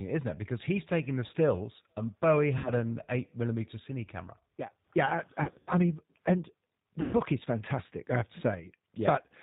it, isn't it? Because he's taking the stills, and Bowie had an eight millimeter cine camera. Yeah, yeah. I, I, I mean, and the book is fantastic. I have to say, yeah. But